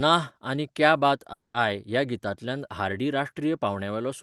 नाह आनी क्या बात आय ह्या गितांतल्यान हार्डी राश्ट्रीय पांवड्यावेलो